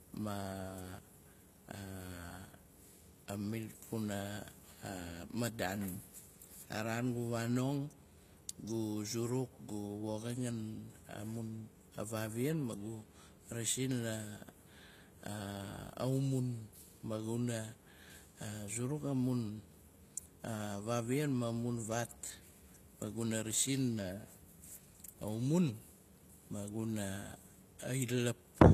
ma- a- a milk kuna ma daanim. A raan gu vanong, gu zuruk woxinan amun vaavian. magu rasin la- a- agu umun. Maguna zuruk amun a vaavian ma mun vat, maguna rasin la umun, magu ilap.